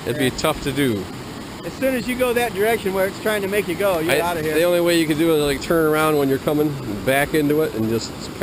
It'd yeah. be tough to do. As soon as you go that direction where it's trying to make you go, you're I, out of here. The only way you can do it is like turn around when you're coming back into it and just